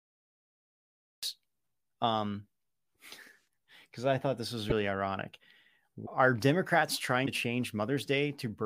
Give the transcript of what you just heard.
Um, because I thought this was really ironic. Are Democrats trying to change Mother's Day to